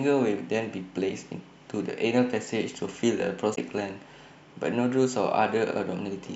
will then be placed into the anal passage to feel the prostate gland but nodules or other abnormalities